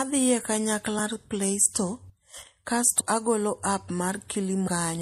Adhiye kanyakla mar play store kasto agolo app mar Kilimall kanyo